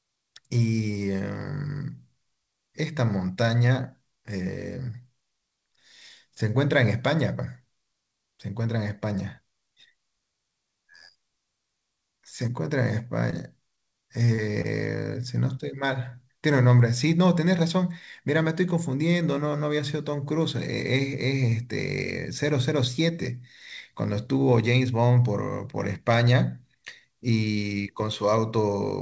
Y em, esta montaña eh, se encuentra en España, pa. Se encuentra en España. Se encuentra en España. Eh, si no estoy mal. Tiene un nombre. Sí, no, tenés razón. Mira, me estoy confundiendo. No, no había sido Tom Cruise. eh, Es, es, este cero cero siete Cuando estuvo James Bond por, por España y con su auto,